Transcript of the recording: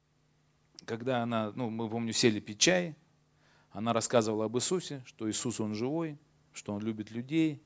когда она, ну, мы, помню, сели пить чай, она рассказывала об Иисусе, что Иисус, Он живой, что Он любит людей.